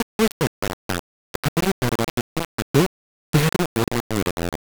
چھس پٔزۍ پٲٹھۍ پریشان ز اگر یہٕ دروازٕ یِتھ کٔنۍ پھسیوٚو بہٕ ہیٚکہٕ نہٕ ہوٹلہٕ منٛز نیبر نٮ۪رِتھ